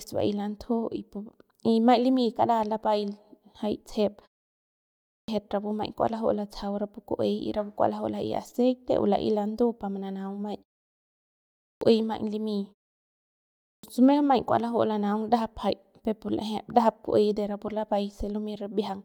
es ba'ey lantju y pu y maiñ limy kara lapay jay tsejep batsejet rapu maiñ kua laju'u latsajau rapu ku'uey y rapu kua laju'u la'ey aceite o la'ey landu par manaung maiñ ku'uey maiñ limy sume maiñ kua laju lanaung ndajap jay peuk pu l'eje ndajap ku'uey de rapu lapay se lumey ribiajang